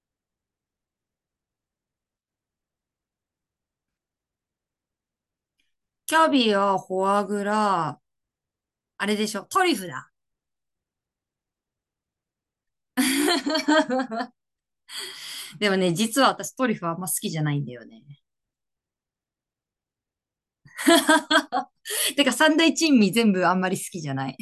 キャビア、フォアグラ、あれでしょ、トリュフだ。でもね、実は私トリュフあんま好きじゃないんだよね。てか三大珍味全部あんまり好きじゃない。